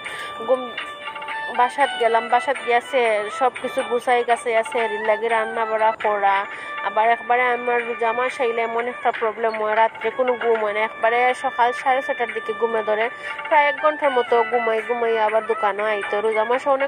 গুম বাসাত গেলাম বাসাত গিয়াছে সব কিছু গুছাই গাছে আছে লাগে রান্না বাড়া করা আবার একবারে আমার জামা সাইলে এমন একটা প্রবলেম হয় রাত্রে কোনো ঘুম হয় না একবারে সকাল সাড়ে ছটার দিকে ঘুমে ধরে প্রায় এক ঘন্টার মতো ঘুমাই ঘুমাই আবার দোকানে আইতো রোজা অনেক